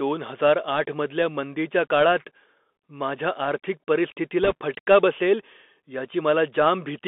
दोन हजार आठ मधल्या मंदीच्या काळात माझ्या आर्थिक परिस्थितीला फटका बसेल याची मला जाम भीती